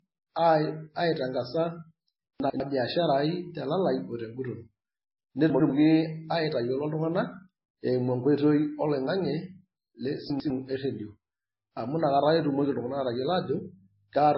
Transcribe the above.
aitangasa ina biashara ai telalai ote nguton netumoki aitayiolo iltunganak eimu enkitoi oloingange le simu 9cs)eredio amu ina kata ake etumoki iltunganak atayiolo aajo kaata